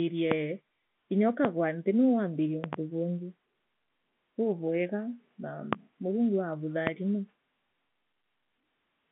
Waambiirieo inyookagwa nthi noowaambirie untu bungi buubwanga na mhh Murungu aabutharima.